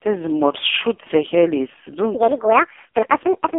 Tazemmurt tcudd s akal-is d ungal i yura Belqesem At